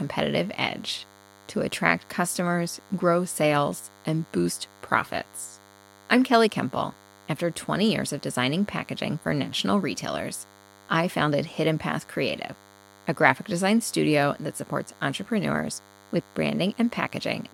competitive edge to attract customers, grow sales, and boost profits. I'm Kelly Kemple. After 20 years of designing packaging for national retailers, I founded Hidden Path Creative, a graphic design studio that supports entrepreneurs with branding and packaging